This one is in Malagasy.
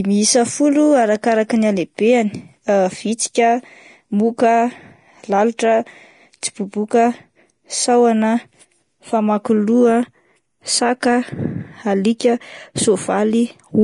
miisa folo arakaraka ny halebeany vitsika ah, moka, lalitra, tsiboboka, sahona, famakiloha, saka, alika, soavaly,